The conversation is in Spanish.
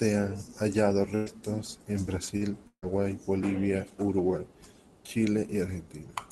Se han hallado restos en Brasil, Paraguay, Bolivia, Uruguay, Chile, y Argentina.